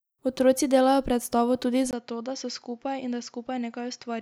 Otroci delajo predstavo tudi zato, da so skupaj in da skupaj nekaj ustvarjajo.